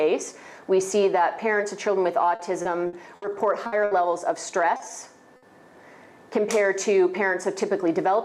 case, we see that parents of children with autism report higher levels of stress compared to parents of typically developing